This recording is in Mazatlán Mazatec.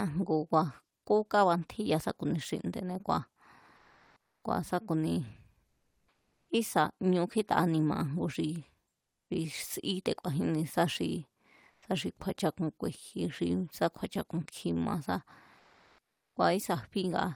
kua̱ jkú kánbatjíya sa xi ku̱ni xinde̱ne̱ kua̱, kua̱ sá ku̱ni kísa̱ ñu kjíta anima̱a̱ ngu xi sí te̱ku̱a̱jínni sa xi kju̱a̱ chakun ku̱e̱ji̱ xi sá kju̱a̱chakun kjima̱ kua̱ ísa̱ fí,